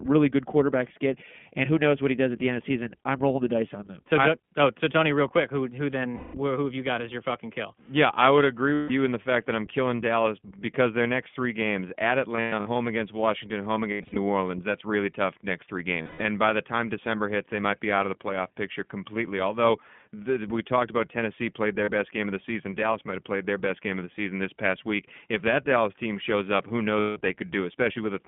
really good quarterbacks get, and who knows what he does at the end of the season. I'm rolling the dice on them. So I, oh, so Tony, real quick, who who then who have you got as your fucking kill? Yeah, I would agree with you in the fact that I'm killing Dallas because their next three games at Atlanta, home against Washington, home against New Orleans. That's really tough next three games, and by the time December hits, they might be out of the playoff picture completely. Although the, we talked about Tennessee played their best game of the season. Dallas might have played their best game of the season this past week. If that Dallas team shows up, who knows what they could do, especially with a